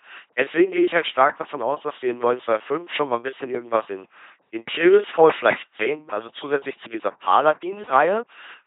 Deswegen gehe ich halt stark davon aus, dass wir in 925 schon mal ein bisschen irgendwas in, in Tirisfall vielleicht sehen, also zusätzlich zu dieser Paladin-Reihe,